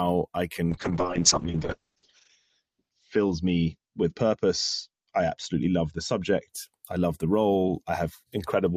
I can combine something that fills me with purpose. I absolutely love the subject. I love the role. I have incredible